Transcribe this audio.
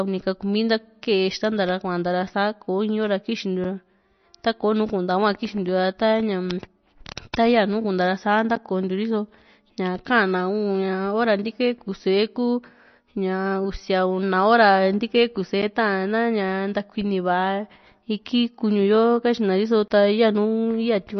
uni ka kumi nta kee ixta ntaa ra kuanta sa´ra kò´o in hora kixintiu tako nu kunta hua kixintiu ta ta ña ta yaa nu kunta sa ntakontiu ri so ña ka´an na uun hora ntika´e kusue ku ñaa usia una hora ntika´e kusue taa na ña ntakuini va´a iki kuñue katyi na riso ta yaa nùù ya tiu´n